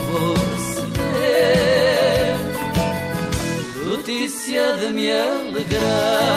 vou receber Notícia de me alegrar